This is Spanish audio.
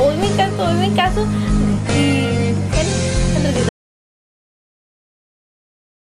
hoy me caso, hoy me caso. Y bueno,